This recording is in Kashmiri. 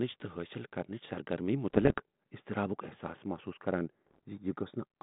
تہٕ حٲصل کرنٕچ سرگرمی مٖتعلق اضطرابک احساس محسوس کران ز یہ گژھہٕ نہٕ